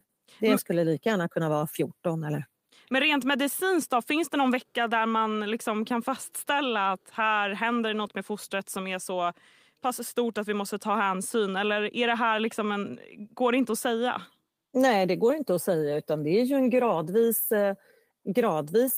det mm. skulle lika gärna kunna vara 14 eller men rent medicinskt, då, finns det någon vecka där man liksom kan fastställa att här händer något med fostret som är så pass stort att vi måste ta hänsyn? Eller är det här liksom en, går det inte att säga? Nej, det går inte att säga. utan Det är ju en gradvis, eh, gradvis